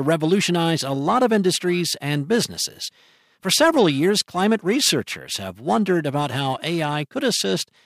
revolutionize a lot of industries and businesses – for several years, climate researchers have wondered about how AI could assist